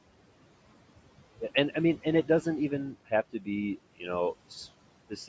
Yeah, and I mean, and it doesn't even have to be, you know, specifically